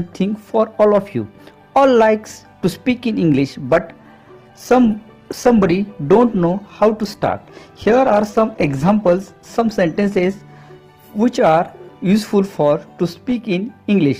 thing for all of you. All likes to speak in English but some somebody don't know how to start. Here are some examples, some sentences which are useful for to speak in English.